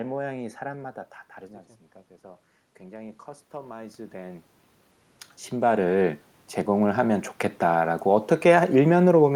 모양이 사람마다 다 다르지 않습니까? 그래서 굉장히 커스터마이즈된 신발을 제공을 하면 좋겠다라고 어떻게 일면으로 보면